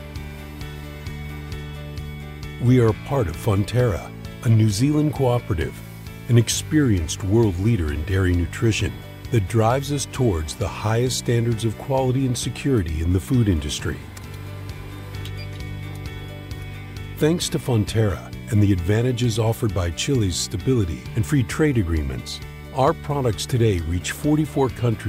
We are part of Fonterra, a New Zealand cooperative, an experienced world leader in dairy nutrition that drives us towards the highest standards of quality and security in the food industry. Thanks to Fonterra and the advantages offered by Chile's stability and free trade agreements, our products today reach 44 countries